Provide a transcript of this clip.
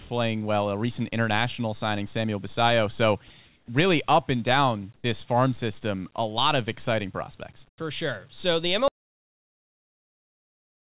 playing well, a recent international signing, Samuel Basallo. So really up and down this farm system, a lot of exciting prospects. For sure. So the MLB